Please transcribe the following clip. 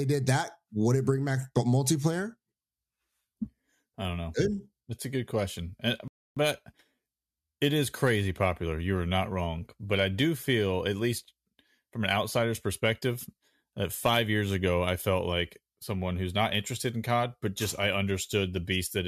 did that, would it bring back multiplayer? I don't know. Good. That's a good question. But it is crazy popular. You're not wrong. But I do feel, at least from an outsider's perspective, that five years ago, I felt like someone who's not interested in COD, but just I understood the beast that